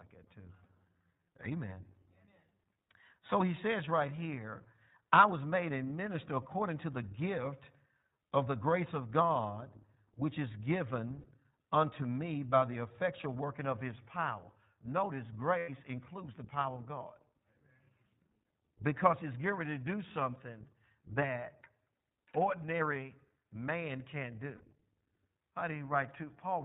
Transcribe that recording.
like that too. Amen. Amen. So he says right here, I was made a minister according to the gift of the grace of God, which is given unto me by the effectual working of his power. Notice grace includes the power of God. Because it's getting ready to do something that ordinary man can't do. How did he write two? Paul